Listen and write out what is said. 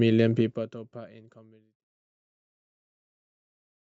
million people took part in community events across the island on Sunday